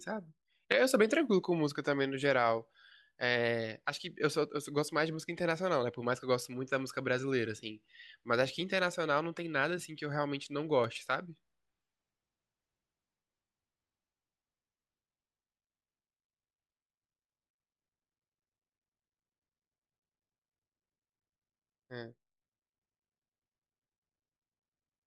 sabe? É, Eu sou bem tranquilo com música também, no geral. É, acho que eu, sou, eu sou- gosto mais de música internacional, né? Por mais que eu gosto muito da música brasileira, assim. Mas acho que internacional não tem nada, assim, que eu realmente não goste, sabe? É.